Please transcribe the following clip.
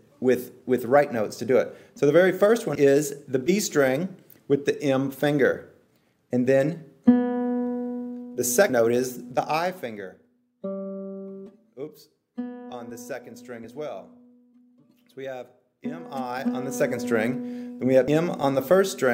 with, with right notes to do it. So the very first one is the B string with the M finger. And then the second note is the I finger. Oops, on the second string as well. So we have MI on the second string. Then we have M on the first string.